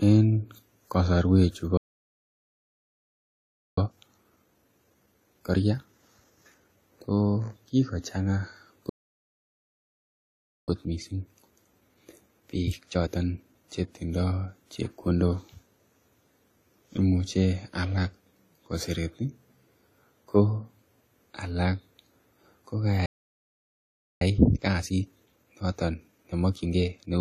En kasari chubo koria ko kokochang'a kot missing, bik choton chetindo chebkondok imuche alake ko sereti ih , ko alak kokayai kasit noton nemakienge kouu